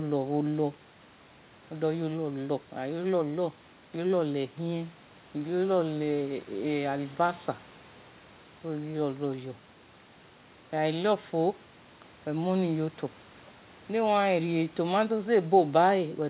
yolor, lor uyolor le-ehien, uyo-lor li-olubasa uwegha-ghi lofo uwemuoni-yoto de-uwe oyan rie etomatoes ebo yo